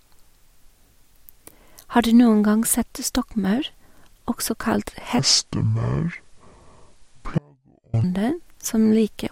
Har du noen gang sett stokkmaur, også kalt hestemaur, plageånden som liker